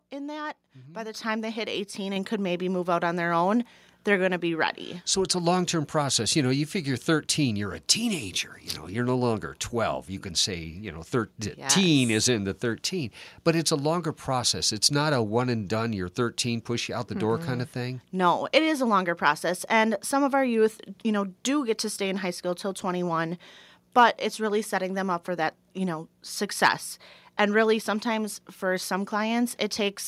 in that, mm-hmm. by the time they hit 18 and could maybe move out on their own, they're going to be ready. So it's a long term process. You know, you figure 13, you're a teenager. You know, you're no longer 12. You can say, you know, 13 yes. is in the 13, but it's a longer process. It's not a one and done, you're 13, push you out the door mm-hmm. kind of thing. No, it is a longer process. And some of our youth, you know, do get to stay in high school till 21 but it's really setting them up for that, you know, success. And really sometimes for some clients it takes